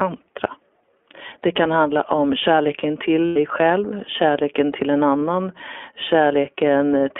tantra. Det kan handla om kärleken till dig själv, kärleken till en annan, kärleken